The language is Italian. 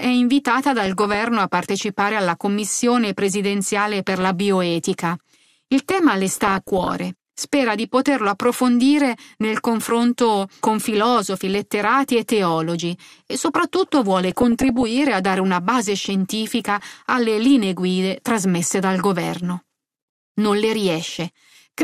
è invitata dal governo a partecipare alla commissione presidenziale per la bioetica. Il tema le sta a cuore. Spera di poterlo approfondire nel confronto con filosofi, letterati e teologi e soprattutto vuole contribuire a dare una base scientifica alle linee guide trasmesse dal governo. Non le riesce